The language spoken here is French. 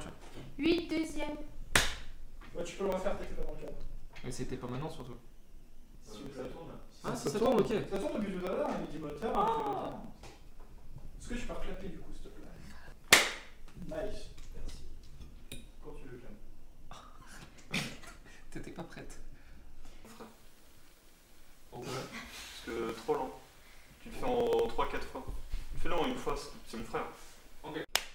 tu vois. 8, deuxième. Ouais, tu peux le refaire, t'étais pas dans le cadre. Mais c'était pas maintenant surtout. Si ça tourne. Ah, ça, ça tourne, ok. Ça tourne au but de l'heure, il dit moteur. moteur. Ah. Est-ce que tu peux reclapper du coup, s'il te plaît Nice, merci. Quand tu le calmes. T'étais pas prête. Frère. ouais, parce que trop lent. Tu le fais en 3-4 fois. Tu le fais lent une fois, c'est mon frère. Ok.